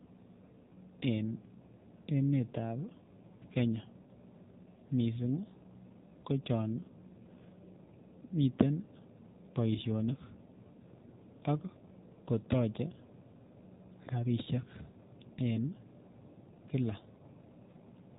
en emetab Kenya missing ko chon miten boishonik ak kotoche rabishek en Kila